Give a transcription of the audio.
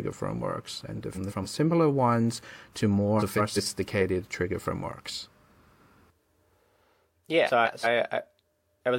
frameworks, and from the simpler ones to more sophisticated trigger frameworks. Yeah, so I I was